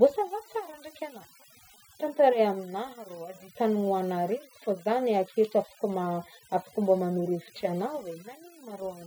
mbô ça va tsara ndraiky agna, tantaray amigna ah rô aza hintanimoagna rery fô za ne aketo afaka ma- afaka mbô magnoro hevitry hevitry agnao e, nagnigno ma rô